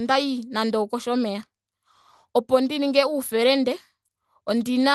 ondayi nando okoshomeya. Opo ndi ninge uufelende ondina